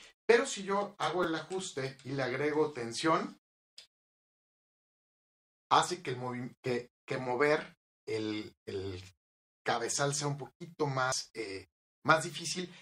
Pero si yo hago el ajuste y le agrego tensión, hace que, el que, mover el, cabezal sea un poquito más, eh, más difícil